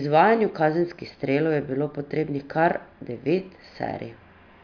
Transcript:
izvajanju kazenskih strelov je bilo potrebnih kar devet serij.